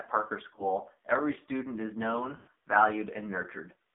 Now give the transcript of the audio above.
Parker School, every student is known, valued and nurtured.